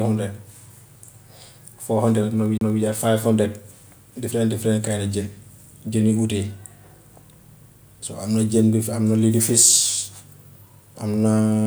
hundred, four hundred, mu ngi jar five hundred, different for kind jën, jën yu ute yi. So am na jën bi fi am na lii di fish, am na